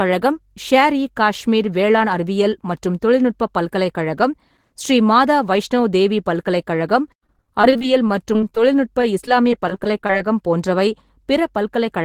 ஷேர்-இ-காஷ்மீர் வேளாண் அறிவியல் மற்றும் தொழில்நுட்ப பல்கலைக்கழகம், ஸ்ரீ மாதா வைஷ்நவ் தேவி பல்கலைக்கழகம், அறிவியல் மற்றும் தொழில்நுட்ப இஸ்லாமிய பல்கலைக்கழகம் போன்றவை பிற